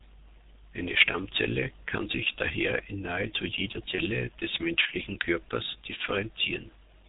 Eine Stammzelle kann sich daher in nahezu jede Zelle des menschlichen Körpers differenzieren.